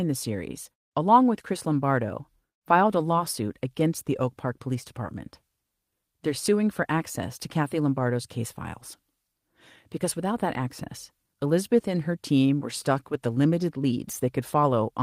the series, along with Chris Lombardo, filed a lawsuit against the Oak Park Police Department. They're suing for access to Kathy Lombardo's case files. Because without that access, Elizabeth and her team were stuck with the limited leads they could follow